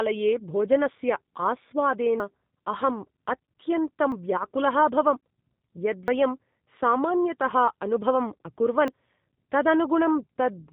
भोजनस्य आस्वादेन अहम् अत्यन्तं व्याकुलः अभवम्। यद् वयं सामान्यतः अनुभवम् अकुर्वन् तदनुगुणं तद्